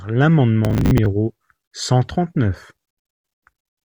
l’amendement numéro cent trente-neuf.